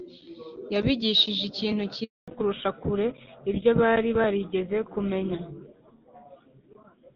yabigishije ikintu cyiza kurusha kure ibyo bari barigeze kumenya